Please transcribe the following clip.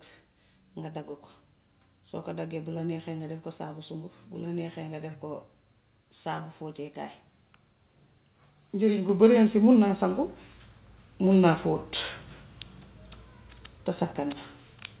sa, nga dagg ko. Soo ko daggee bu la neexee nga def ko saabu sunguf. Bu la neexee nga def ko saabu fóoteekaay. Njëriñ bu bareeŋ si. Mun naa sangu, mun naa fóot, te sakkan na.